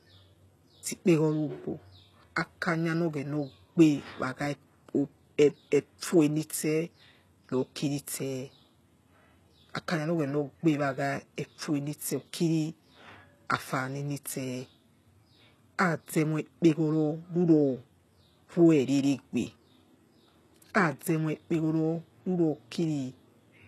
zikpegorobo akanya no ghena ogbe aga efuenitseh rokiri afani nitse khazemoi ikpegororurorue reregbe khazoi mo ikpegororurokiremi